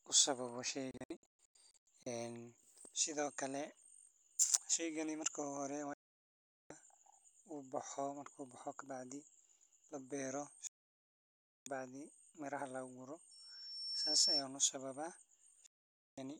beerin abuurka, waxaa muhiim